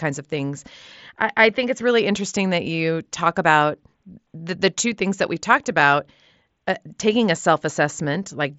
kinds of things. I, I think it's really interesting that you talk about the, the two things that we talked about uh, taking a self-assessment like